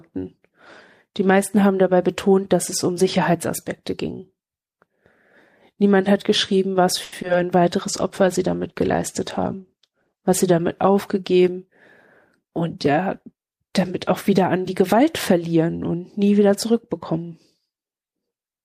wirkten. Die meisten haben dabei betont, dass es um Sicherheitsaspekte ging. Niemand hat geschrieben, was für ein weiteres Opfer sie damit geleistet haben, was sie damit aufgegeben und ja, damit auch wieder an die Gewalt verlieren und nie wieder zurückbekommen.